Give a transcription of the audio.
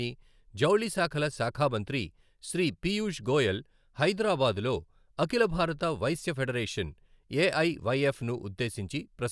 జౌళి శాఖల శాఖా మంత్రి శ్రీ పీయూష్ గోయల్ హైదరాబాద్ లో అఖిల భారత వైశ్య ఫెడరేషన్ ఎఐవైఎఫ్ ను ఉద్దేశించి